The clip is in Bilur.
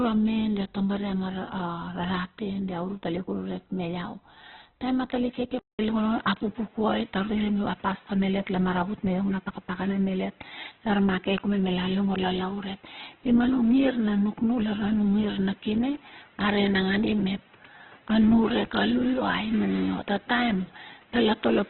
ura me dia tabar ia ma rarate, dia talik ururek me iau. Taem a talik keke atalik longolongor a pupukuai aur a paster malet lu maravut me na iong na pakapakna malet tar malik ke utume alik a longor la la urek. Pi ma nung ngir na nuknuk lar nung ngir na kine, are nangadi mep. A niurek a luluai manina ot. A taem dala tolopa